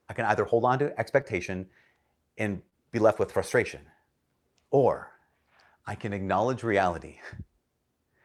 I can either hold on to expectation and be left with frustration, or I can acknowledge reality